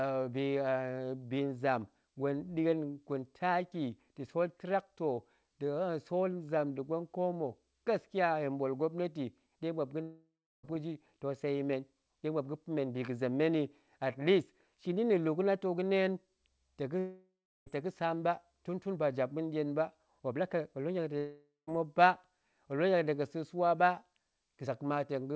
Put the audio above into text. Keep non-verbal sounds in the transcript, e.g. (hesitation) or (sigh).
(hesitation) bi nzam gwen gen gwen taki nda̱ sool tiractor nda̱ sool nzam nda̱ nda̱ ko mma̱ gaskiya hen ɓool gwopneti ɗe muop ga̱ji toseyi men, ɗe moop ga̱pa̱ men biga̱ zem menyi atles shini nna̱ la ga̱ la too ga̱nee ta̱ ta̱ga̱ saam ba, tun tun jap ma̱nɗien ba, muop laniang de muop ba, muop la ga̱niak dega̱ sa̱ swa ba, ga̱ zak ma ta̱ ga̱